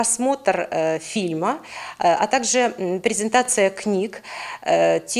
просмотр фильма, а также презентация книг. Те,